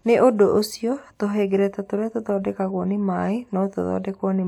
Nĩ ũndũ ũcio, tũhengereta tũrĩa tũthondekagwo nĩ maĩ no tũthondekwo nĩ